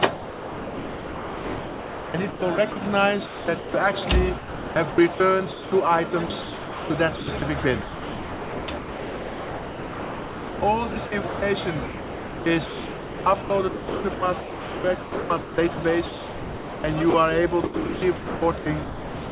and it will recognize that you actually have returned two items to that specific bin. All this information is uploaded to the CribMaster software, CribMaster database, and you are able to receive reporting uh,